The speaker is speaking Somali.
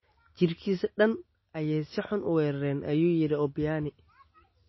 Jirkisa dhaan ayay si xun uwerereen ayu yiri Obiani.